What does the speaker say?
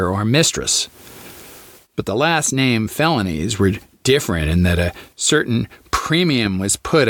or mistress. But the last named felonies were different in that a certain premium was put